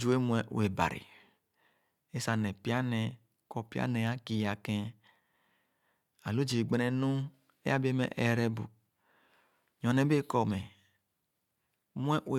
mue-ue Bari ẽsa ne pya-nee kɔr pya-nee ã kii-akèn. Ãlu zii gbenenu ẽ-abẽẽ meh eerebu nyone bẽẽ-kɔr meh mue-ue